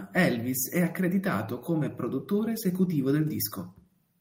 Elvis è accreditato come produttore esecutivo del disco.